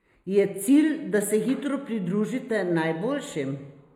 Je cilj, da se hitro pridružite najboljšim?